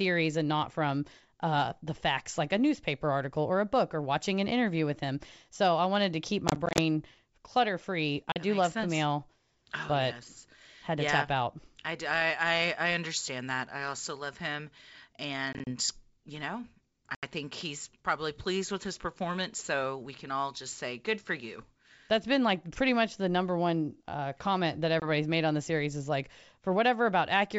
series and not from uh, the facts, like a newspaper article or a book or watching an interview with him. So I wanted to keep my brain clutter free. I do love sense. Kumail, oh, but yes. had to yeah. tap out. I, I, I understand that. I also love him. And, you know, I think he's probably pleased with his performance. So we can all just say, good for you. That's been like pretty much the number one uh, comment that everybody's made on the series is like, for whatever about